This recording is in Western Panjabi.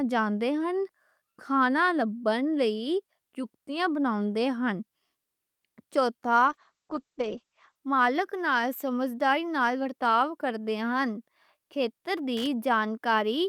جان دے ہن کھانا لبھن لئی چُکتیاں بناؤندے ہن۔ چوٗتھا، کُتے مالک نال سمجھداری نال ورتاؤ کردے ہن، کھِتر دی جانکاری